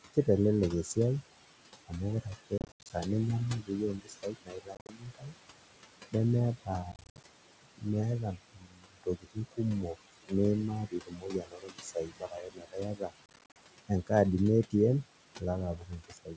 kitelelek esiai amu ore ake esaa ninyamal peyie iyieu mpisaai naa ilo ake nintau nemeeta ntokitin kumok niimaa pee itumoki anoto mpisaai, bora ake metaa iata enkad ino e ATM ilo ake atum mpisaai